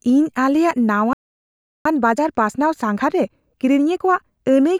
ᱤᱧ ᱟᱞᱮᱭᱟᱜ ᱱᱟᱣᱟᱱ ᱵᱟᱡᱟᱨ ᱯᱟᱥᱱᱟᱣ ᱥᱟᱸᱜᱷᱟᱨ ᱨᱮ ᱠᱤᱨᱤᱧᱤᱭᱟᱹ ᱠᱚᱣᱟᱜ ᱟᱹᱱᱟᱹᱭᱠᱟᱹᱣ